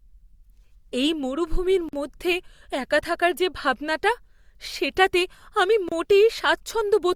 এই মরুভূমির মধ্যে একা থাকার যে ভাবনা, সেটাতে আমি মোটেই স্বাচ্ছন্দ্য বোধ